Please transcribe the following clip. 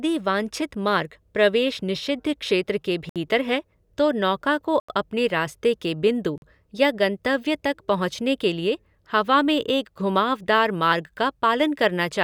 वांछित मार्ग प्रवेश निषिद्ध क्षेत्र के भीतर है, तो नौका को अपने रास्ते के बिंदु या गंतव्य तक पहुँचने के लिए हवा में एक घुमावदार मार्ग का पालन करना